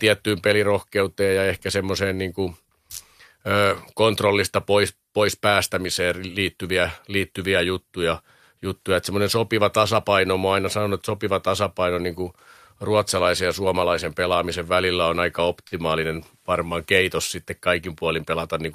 tiettyyn pelirohkeuteen ja ehkä semmoiseen niin kuin – kontrollista pois, pois päästämiseen liittyviä, liittyviä juttuja. juttuja. Että semmoinen sopiva tasapaino, mä oon aina sanonut, että sopiva tasapaino niin kuin ruotsalaisen ja suomalaisen pelaamisen välillä on aika optimaalinen varmaan keitos sitten kaikin puolin pelata niin